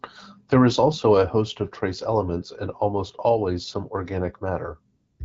There is also a host of trace elements and almost always some organic matter.